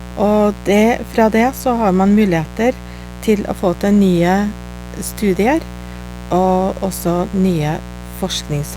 Og det fra det så har man muligheter til å få til nye studier, og også nye forskningssamarbeid.